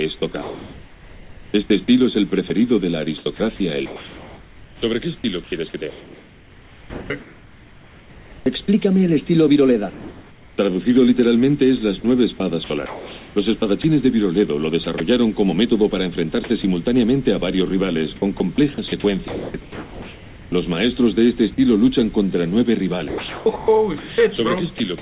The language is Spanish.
es tocada. Este estilo es el preferido de la aristocracia élfica. ¿Sobre qué estilo quieres que te hable? Perfecto. Explícame el estilo viroledano. Traducido literalmente es las nueve espadas solares. Los espadachines de Viroledo lo desarrollaron como método para enfrentarse simultáneamente a varios rivales con complejas secuencias de tajos. Los maestros de este estilo luchan contra nueve rivales a la vez. Oh, oh, ¿Sobre qué estilo